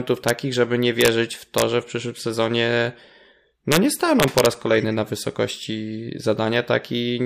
takich, żeby nie wierzyć w to, że w przyszłym sezonie no nie staną po raz kolejny na wysokości zadania, tak i